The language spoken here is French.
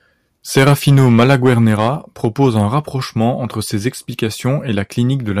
Serafino Malaguarnera propose un rapprochement entre ces explications et la clinique de